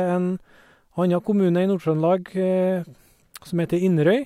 en anna kommune i Nord-Trøndelag som heter Inderøy.